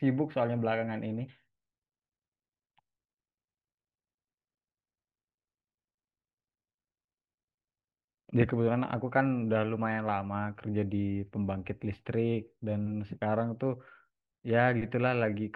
sibuk soalnya belakangan ini. Jadi kebetulan aku kan udah lumayan lama kerja di pembangkit listrik dan sekarang tuh ya gitulah lagi